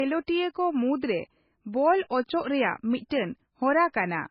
ᱠᱷᱮᱞᱚᱸᱰᱤᱭᱟᱹ ᱠᱚ ᱢᱩᱫᱽᱨᱮ ᱵᱚᱞ ᱚᱪᱚᱜ ᱨᱮᱭᱟᱜ ᱢᱤᱫᱴᱮᱱ ᱦᱚᱨᱟ ᱠᱟᱱᱟ ᱾